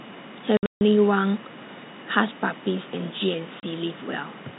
Heavenly Wang Hush Puppies and G N C Live Well